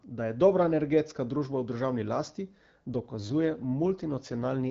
da je dobra energetska družba v državni lasti, dokazuje multinacionalni